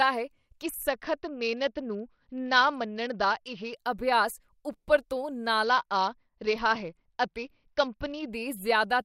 ਹੈ ਕੀ ਸਖ਼ਤ ਮਿਹਨਤ ਨੂੰ ਨਾ ਮੰਨਣ ਦਾ ਇਹ ਅਭਿਆਸ ਉੱਪਰ ਤੋਂ ਨਾਲਾਂ ਆ ਰਿਹਾ ਹੈ ਅਤੇ ਕੰਪਨੀ ਦੇ ਜ਼ਿਆਦਾਤਰ